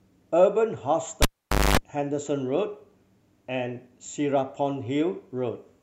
Urban Hostel Henderson Road and Serapong Hill Road